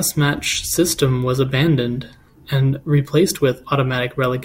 match" system was abandoned and replaced with automatic